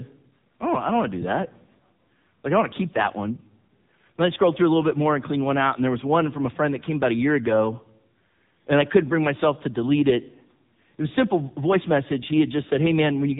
Oh, I don't want to do that. Like, I want to keep that one. And I scrolled through a little bit more and cleaned one out. And there was one from a friend that came about a year ago. And I couldn't bring myself to delete it. It was a simple voice message. He had just said, Hey, man, when you